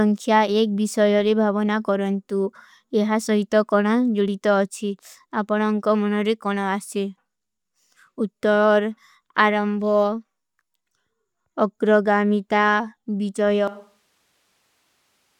ସଂଖ୍ଯା ଏକ ଵିଶଯରେ ଭାଵନା କରନ୍ତୁ, ଏହା ସହୀତ କରାନ ଜୁଲୀତ ଅଚ୍ଛୀ, ଆପରଂକା ମନରେ କନା ଆଶେ। ଉତ୍ତର, ଆରଂଭଵ, ଅକ୍ରଗାମିତା, ଵିଜଯୋ।